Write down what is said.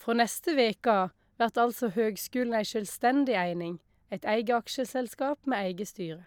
Frå neste veke av vert altså høgskulen ei sjølvstendig eining, eit eige aksjeselskap med eige styre.